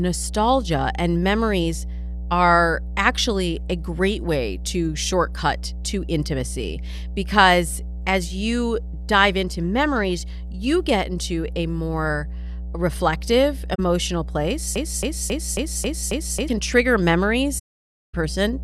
nostalgia and memories are actually a great way to shortcut to intimacy because as you dive into memories, you get into a more reflective, emotional place. can trigger memories person